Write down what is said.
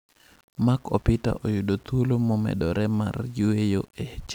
Mark opita oyudo thuolo momedore mar yueyo e